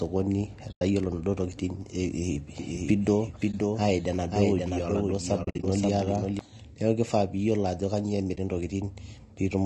sokoni ata yiolo inaduoo tokitin ajo eipido aaid enaduo wueji oladuo sabu lino liata neeku keifaa peeyiolo ajo kanyioo emiri intokitin peeitumoki